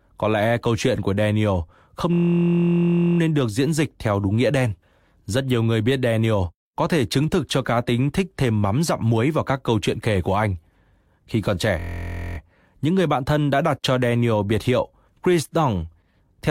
Có lẽ câu chuyện của Daniel không nên được diễn dịch theo đúng nghĩa đen. Rất nhiều người biết Daniel có thể chứng thực cho cá tính thích thêm mắm dặm muối vào các câu chuyện kể của anh. Khi còn trẻ, những người bạn thân đã đặt cho Daniel biệt hiệu Chris Dong, theo